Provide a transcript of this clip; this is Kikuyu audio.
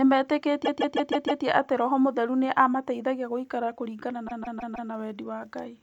Nĩmetĩkĩtie atĩ roho mũtheru nĩ amateithagia gũikara kũringana na wendi wa Ngai.